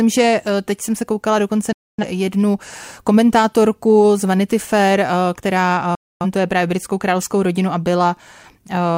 že teď jsem se koukala dokonce jednu komentátorku z Vanity Fair, která komentuje právě britskou královskou rodinu a byla